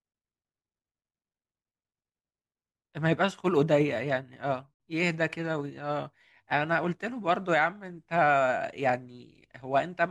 ما يبقاش خلقه ضيق يعني اه يهدى كده و... اه انا قلت له برضه يا عم انت يعني هو انت